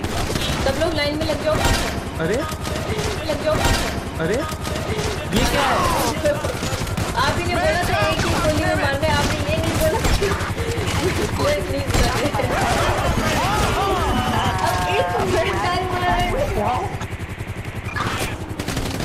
सब लोग लाइन में लग जाओ अरे ये क्या है आप ही ने बोला था एक ही गोली में मारने आप